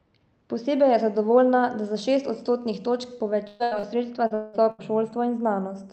Posebej je zadovoljna, da za šest odstotnih točk povečujejo sredstva za visoko šolstvo in znanost.